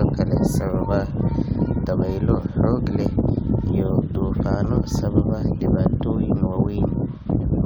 kale sababaa dabaylo xoog leh iyo duufaanno sababa dhibaatooyin waaweyn.